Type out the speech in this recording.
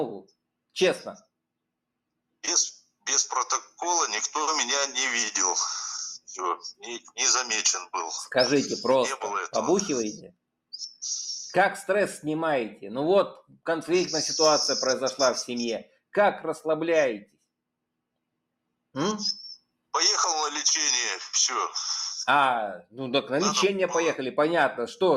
ну, честно. Без, без протокола никто меня не видел, не, не замечен был. Скажите просто, побухиваете? Как стресс снимаете? Ну вот, конфликтная ситуация произошла в семье. Как расслабляетесь? М? Поехал на лечение, все. А, ну так на лечение было. поехали, понятно. Что,